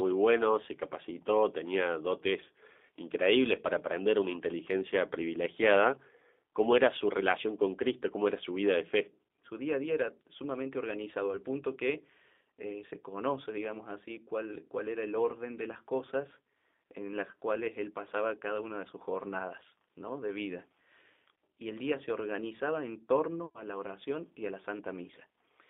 bueno, se capacitó, tenía dotes increíbles para aprender una inteligencia privilegiada. ¿Cómo era su relación con Cristo? ¿Cómo era su vida de fe? Su día a día era sumamente organizado, al punto que eh, se conoce, digamos así, cuál, cuál era el orden de las cosas en las cuales él pasaba cada una de sus jornadas ¿no? de vida. Y el día se organizaba en torno la oración y a la Santa Misa.